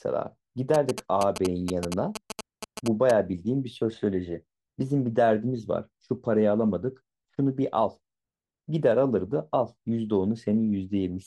mesela giderdik ağabeyin yanına. Bu bayağı bildiğim bir sosyoloji. Bizim bir derdimiz var. Şu parayı alamadık. Şunu bir al. Gider alırdı. Al. Yüzde onu senin, yüzde yirmisi